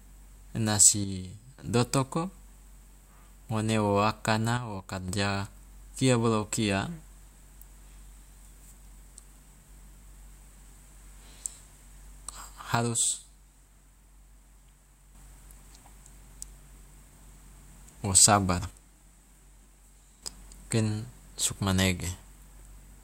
ena si dotoko ngone wo akana wo karja kia bolo kia harus wo sabar, mungkin sugmanege.